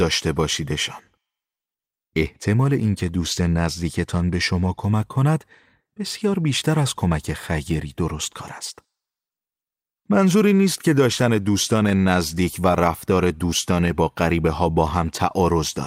داشته باشیدشان. احتمال اینکه دوست نزدیکتان به شما کمک کند بسیار بیشتر از کمک خیری درست کار است. منظوری نیست که داشتن دوستان نزدیک و رفتار دوستانه با غریبه ها با هم تعارض